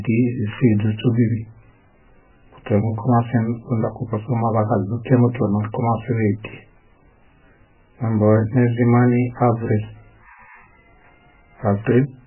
édisiźuśubiḃi. Kuśe nuġukomãse bundaku pask omaḃaġaɭu kíamakio nakomãselo édi. Nimbenezimaniavril, avril